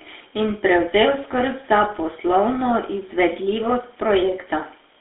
In prevzel skrb za poslovno izvedljivost projekta.